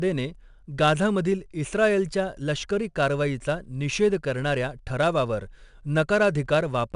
गाझामधील इस्रायलच्या लष्करी कारवाईचा निषेध करणाऱ्या ठरावावर नकाराधिकार